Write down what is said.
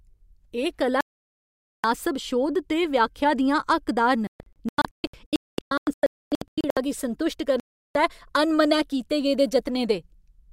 एह् कलाकृतियां मनासब शोध ते व्याख्या दियां हक्कदार न, नां के इक आम सलानी भीड़ा गी संतुश्ट करने आस्तै अनमनै कीते गेदे जतनें दे ।